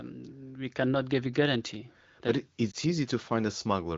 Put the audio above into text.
we cannot give you guarantee but it, it's easy to find a smuggler